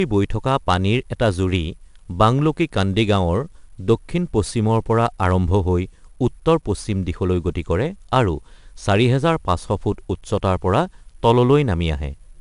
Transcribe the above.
বৈ থকা পানীৰ এটা জুৰি বাংলো কী কান্দি গাঁৱৰ দক্ষিণ-পশ্চিমৰ পৰা আৰম্ভ হৈ উত্তৰ-পশ্চিম দিশলৈ গতি কৰে আৰু ৪৫০০ ফুট উচ্চতাৰ পৰা তললৈ নামি আহে৷